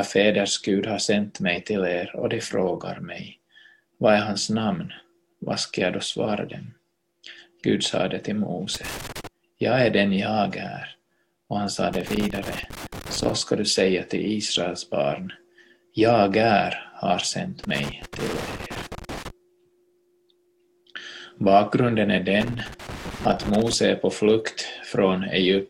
fäders Gud har sänt mig till er och de frågar mig, vad är hans namn? Vad ska jag då svara dem? Gud sade till Mose, jag är den jag är. Och han sade vidare, så ska du säga till Israels barn, jag är har sänt mig till er. Bakgrunden är den att Mose är på flykt från Egypten.